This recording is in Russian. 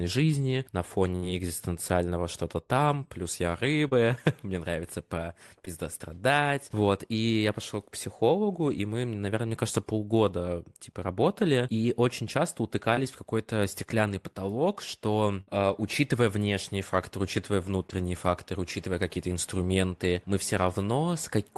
жизни, на фоне экзистенциального что-то там, плюс я рыбы, мне нравится по пизда страдать, вот, и я пошел к психологу, и мы, наверное, мне кажется, полгода, типа, работали, и очень часто утыкались в какой-то стеклянный потолок, что э, учитывая внешний фактор, учитывая внутренний фактор, учитывая какие-то инструменты, мы все равно с какой-то